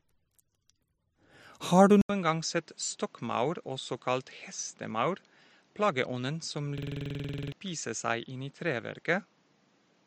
Har du noen gang sett stokkmaur, også kalt hestemaur, plageånden som spise seg inn i treverket?